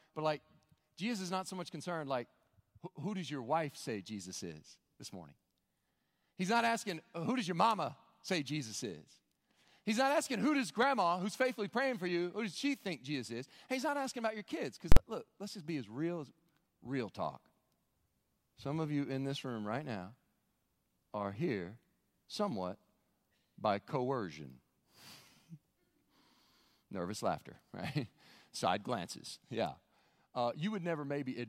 but like, Jesus is not so much concerned, like, who, who does your wife say Jesus is this morning? He's not asking, uh, Who does your mama say Jesus is? He's not asking, Who does grandma, who's faithfully praying for you, who does she think Jesus is? And he's not asking about your kids, because look, let's just be as real as real talk. Some of you in this room right now are here somewhat by coercion. Nervous laughter, right? Side glances, yeah. Uh, you would never maybe